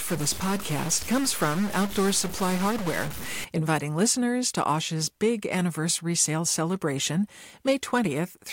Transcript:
for this podcast comes from Outdoor Supply Hardware, inviting listeners to Osh's big anniversary sale celebration, May 20th